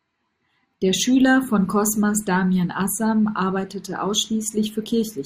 Der Schüler von Cosmas Damian Asam arbeitete ausschließlich für kirchliche